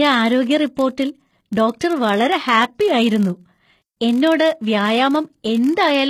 ആരോഗ്യ റിപ്പോട്ടിൽ ഡോക്ടർ വളരെ ഹാപ്പി ആയിരുന്നു, എന്നോട് വ്യായാമം എന്തായാലും